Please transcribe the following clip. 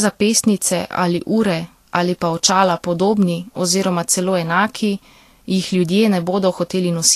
zapestnice ali ure ali pa očala podobni oziroma celo enaki, jih ljudje ne bodo hoteli